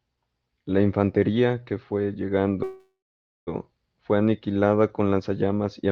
La infantería que fue llegando fue aniquilada con lanzallamas y